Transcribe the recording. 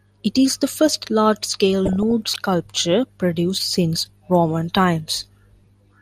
It is the first large scale nude sculpture produced since Roman times.